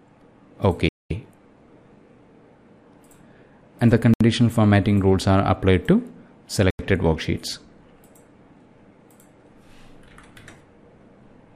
OK. And the conditional formatting rules are applied to selected worksheets.